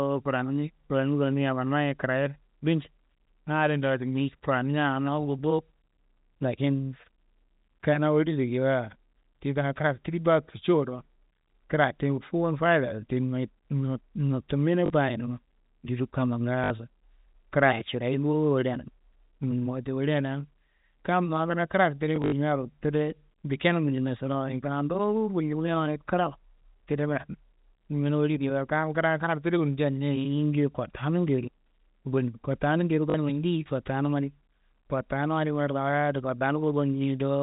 dowo kuranimi kuranimi kuranimi yammanumma ye kraye duncei nadin do, wote nguyi kranimia awo nowumu bo, lakin kina woriso geyiwa ti kuna kraso tidi baa kici wo dowo, kra ti fuwun fayidiya ti noyi no- nottumini baayina jiri kamma ngaaso krayi cirayio bo woriana. wote woriana kam ma kina kraro tide gulllimiaro tide bikenum gullimia sirawo ye kuna nduwu gullimia waye kra tidemia ñene wori geyiwa kam kra kam tide gulja niyi ayingiye kottanum geyi gonimi, kottanum geyi gonimia ndiyi kottanumma di, kottamnum adi. Wote